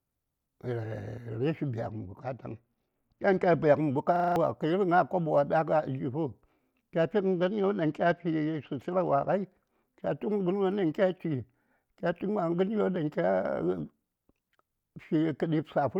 rashi biyagən bukata yan kya biya ŋən bukata wa kittə ŋa kobo wa kya aljihu kya tuŋən ŋərwon ɗaŋ kya fi sutura wa ŋai kya tuŋən ŋərwon ɗaŋ kya chi kya tu ŋərwon ɗaŋ kya fi kə ɗi:b sahulu